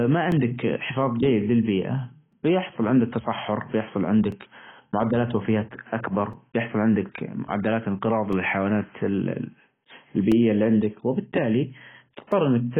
يعنى ف-في الشعر الحديث أقوياء چدا چدا چدا، الشعر الحديث هالحين يضاهى ال-ال-الشعر ال-ال-القديم والتاريخي